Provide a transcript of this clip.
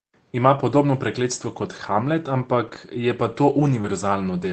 Ima podobno prekletstvo kot Hamlet, ampak je pa to univerzalno